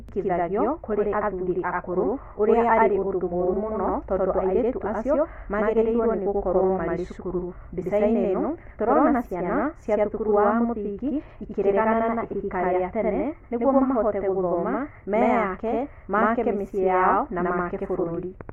nĩmahikithagio kũrĩ athuri akũrũ, ũrĩa arĩ ũndũ mũru mũno, tondũ airĩtu acio magĩrĩirwo nĩgũkorwo marĩ cukuru. Mbica-inĩ ĩno, tũrona ciana cia thukuru wa mũthingi ikĩregana na ihika rĩa tene, nĩguo mahote gũthoma meyake, maake mĩciĩ yao na maake bũrũri.